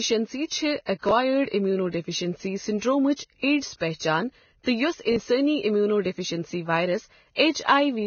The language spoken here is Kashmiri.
ڈیفیشنسی چھِ ایکوائڈ امیونو ڈیفینسی سنڈرومٕچ ایڈٕس پہچان تہِ، یوٚس انسٲنی immunodeficiency virus H I V